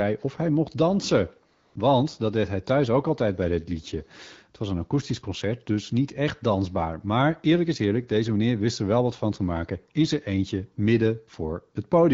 rij of hij mocht dansen. Want dat deed hij thuis ook altijd bij dit liedje. Het was een akoestisch concert, dus niet echt dansbaar. Maar eerlijk is eerlijk, deze meneer wist er wel wat van te maken in zijn eentje midden voor het podium.